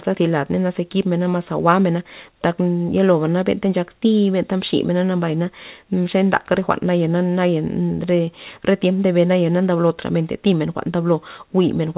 yazley ladney na ze kibna maz a jwa'mena tak ye loba anta jwa'mena nata tymena mbenta mximena mbay xe ntak re jwa'na nayana re tiemp ndebe naya re nre tiemp ndebe na ndablota ta timen re jwa'n ndablo jwi'men